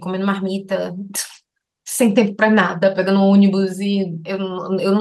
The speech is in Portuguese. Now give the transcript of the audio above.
comendo marmita, sem tempo pra nada, pegando um ônibus e eu, não- eu não